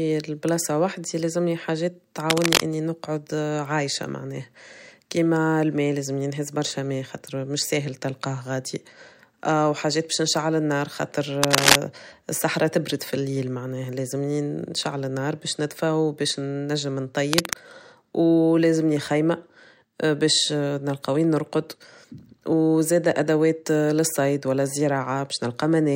لبلاصة وحدي لازمني حاجات تعاوني اني نقعد عايشة معناه، كيما الماه لازم ينهز برشا ماه خاطر مش ساهل تلقاه غادي وحاجات باش نشعل النار خاطر الصحراء تبرد في الليل معناها لازمني نشعل النار باش ندى وباش ننجم نطيب ولازمني خايمة باش نلقاو وين نرقد وزاد أدوات للصيد وللزراعة باش نلقى ما